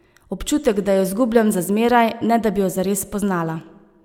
Občutek, da jo izgubljam za zmeraj, ne da bi jo zares spoznala...